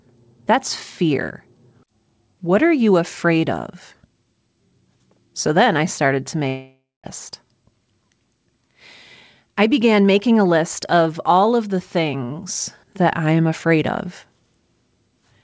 That's fear. What are you afraid of? So then I started to make list. I began making a list of all of the things that I am afraid of.